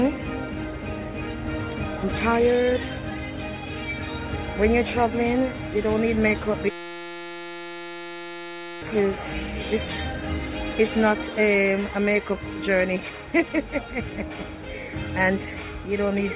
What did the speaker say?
Hmm? I'm tired. When you're traveling, you don't need makeup because this is not a, um, a makeup journey. and you don't need